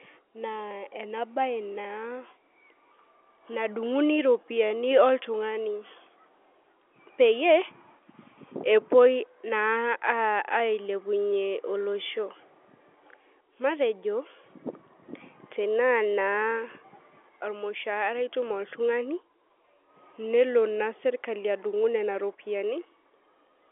na enabae na nadunguni ropiyani oltungani peyie apuoi na ailepunye olosho matejo tanaa ormushaara etum oltungani nelo na serkali adungoo nona ropiyani